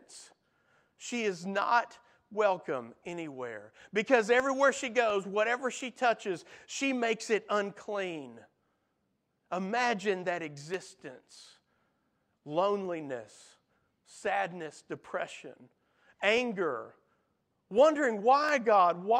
She is not welcome anywhere because everywhere she goes, whatever she touches, she makes it unclean. Imagine that existence loneliness, sadness, depression, anger, wondering why, God, why